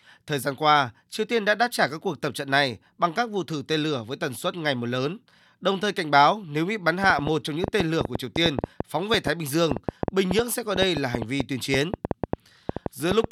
Thời gian qua, Triều Tiên đã đáp trả các cuộc tập trận này bằng các vụ thử tên lửa với tần suất ngày một lớn, đồng thời cảnh báo nếu Mỹ bắn hạ một trong những tên lửa của Triều Tiên phóng về Thái Bình Dương, Bình Nhưỡng sẽ coi đây là hành vi tuyên chiến. Giữa lúc